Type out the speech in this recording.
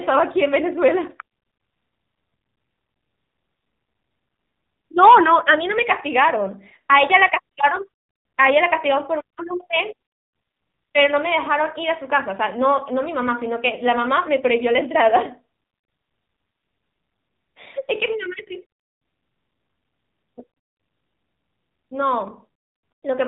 estaba aquí en Venezuela. No, no, a mí no me castigaron. A ella la castigaron, a ella la castigaron por más de un mes, pero no me dejaron ir a su casa. O sea, no, no mi mamá, sino que la mamá me prohibió la entrada. Es que mi mamá sí- No, lo que